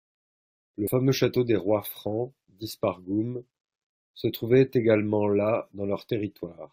Le fameux château des Rois Francs, Dispargum, se trouvait également là dans leur territoire.